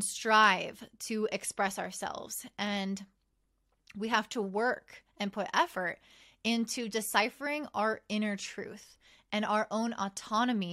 strive to express ourselves. And we have to work and put effort into deciphering our inner truth and our own autonomy